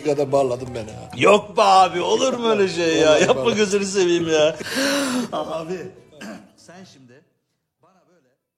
dakikada bağladım beni ha. Yok be abi olur mu öyle şey ya? Vallahi Yapma bana. gözünü seveyim ya. abi sen şimdi bana böyle